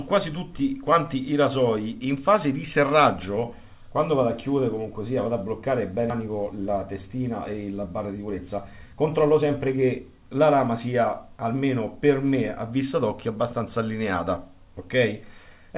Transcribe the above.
quasi tutti quanti i rasoi, in fase di serraggio, quando vado a chiudere comunque sia, vado a bloccare bene manico la testina e la barra di sicurezza, controllo sempre che la lama sia, almeno per me, a vista d'occhio, abbastanza allineata, ok?